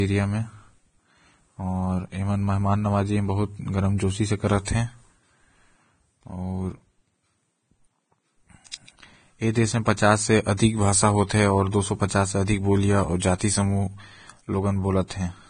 इमान।